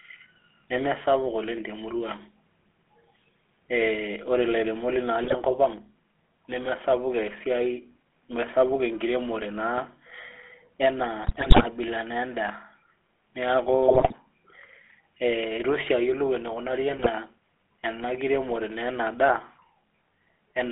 oleng temurua ang, ore ilairemok leina alo enkop ang' ,nemesapuk esiai, ashu enkiremore naa enaa bila edaa. niaku eitu oshi ayiolu enkremore ena daa. ena